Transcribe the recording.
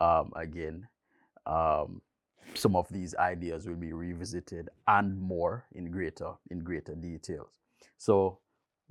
um, again um, some of these ideas will be revisited and more in greater in greater details so